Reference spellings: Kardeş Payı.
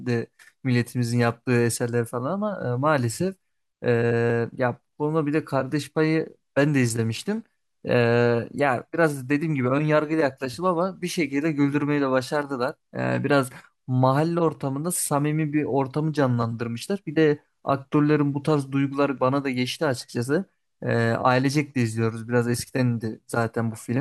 kendi milletimizin yaptığı eserleri falan ama e, maalesef e, ya bu konuda bir de Kardeş Payı ben de izlemiştim. E, ya biraz dediğim gibi ön yargıyla yaklaşım ama bir şekilde güldürmeyi de başardılar. E, biraz mahalle ortamında samimi bir ortamı canlandırmışlar. Bir de aktörlerin bu tarz duyguları bana da geçti açıkçası. Ee, ailecek de izliyoruz. Biraz eskiden de zaten bu film.